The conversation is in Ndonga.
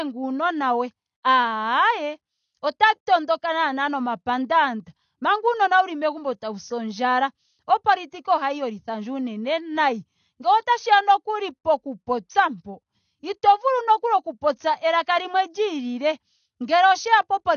nando uunona we. Aayee ota tondoka naana nomapandanda manga uunona wuli megumbo tau si ondjala. Opolitika ohayi yolithandje unene nayi. Ngele otashiya nokuli poku popya mpo. ito vulu nokuli oku popya elaka limwe liilile ngele osheya